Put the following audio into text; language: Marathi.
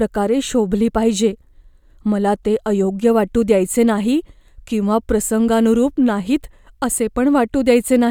प्रकारे शोभली पाहिजे. मला ते अयोग्य वाटू द्यायचे नाही किंवा प्रसंगानुरूप नाहीत असे पण वाटू द्यायचे